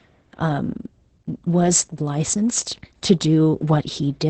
um, was licensed to do what he